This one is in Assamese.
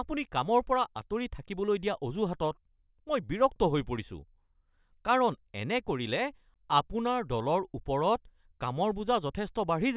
আপুনি কামৰ পৰা আঁতৰি থাকিবলৈ দিয়া অজুহাতত মই বিৰক্ত হৈ পৰিছোঁ কাৰণ এনে কৰিলে আপোনাৰ দলৰ ওপৰত কামৰ বোজা যথেষ্ট বাঢ়ি